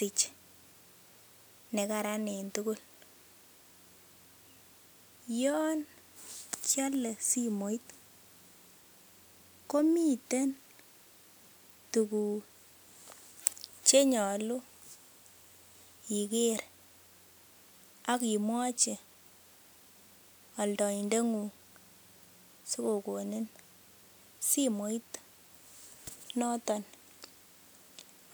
sich nekararan en tugul yon kiale simoit komiten tuguk Che nyolu iger ak imwachi aldaindetngung asi kogonin simoit noton